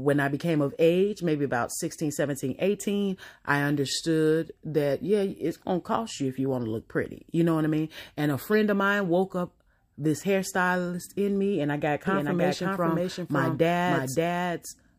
when I became of age, maybe about 16, 17, 18, I understood that, yeah, it's going to cost you if you want to look pretty. You know what I mean? And a friend of mine woke up this hairstylist in me and I got confirmation from my dad's